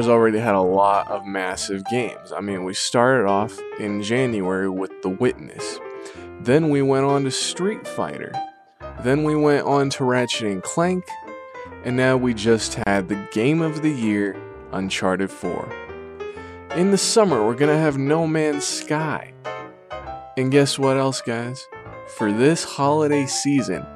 has already had a lot of massive games. I mean, we started off in January with The Witness. Then we went on to Street Fighter. Then we went on to Ratchet and Clank. And now we just had the game of the year Uncharted 4. In the summer, we're going to have No Man's Sky. And guess what else, guys? For this holiday season,